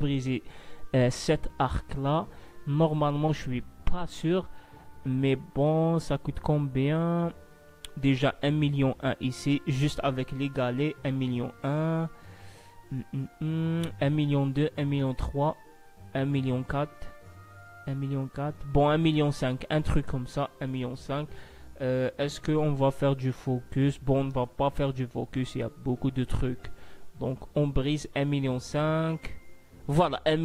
brisé euh, cet arc-là. Normalement, je suis pas sûr. Mais bon, ça coûte combien Déjà 1 million 1 ici. Juste avec les galets, 1 million 1. 1 mm, mm, mm. million 2, 1 million 3, 1 million 4. 1 million 4. Bon, 1 million 5. Un truc comme ça, 1 million 5. Euh, est-ce qu'on va faire du focus Bon, on ne va pas faire du focus, il y a beaucoup de trucs. Donc, on brise 1,5 million. Voilà, 1,3